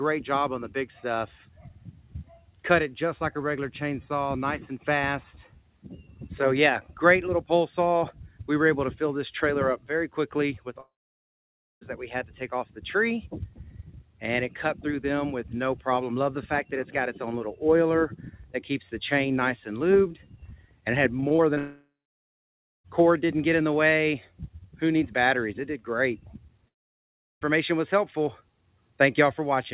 great job on the big stuff. Cut it just like a regular chainsaw, nice and fast. So yeah, great little pole saw. We were able to fill this trailer up very quickly with that we had to take off the tree and it cut through them with no problem. Love the fact that it's got its own little oiler that keeps the chain nice and lubed and it had more than Cord didn't get in the way. Who needs batteries? It did great. information was helpful. Thank y'all for watching.